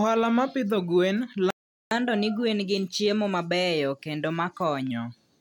ohala ma pidho gwen lando ni gwen gin chiemo mabeyo kendo ma konyo.